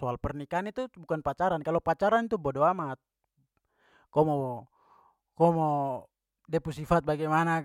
soal pernikahan itu bukan pacaran. Kalau pacaran itu bodo amat. Ko mo- ko mo de pu sifat bagaimana